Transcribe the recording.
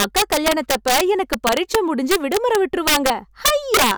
அக்கா கல்யாணத்தப்ப எனக்கு பரீட்சை முடிஞ்சு விடுமுறை விட்ருவாங்க.. ஹைய்யா!